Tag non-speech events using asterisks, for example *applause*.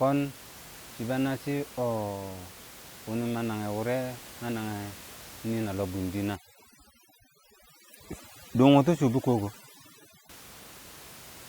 kɔɔn shɪ bənə shɪ ɔh, wɪnɪ mə nənghe wʊrɛ, mə nəngyɛ nɪn nə lɔng bwɪm yɛ shɔ ə *noise* dʊn wʊtʊ shʊ bɪ kɔkɔ, *noise*